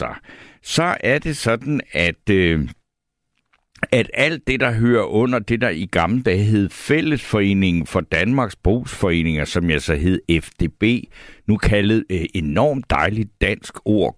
sig, så er det sådan, at... Øh, at alt det, der hører under det, der i gamle dage hed Fællesforeningen for Danmarks Brugsforeninger, som jeg så hed FDB, nu kaldet øh, enormt dejligt dansk ord,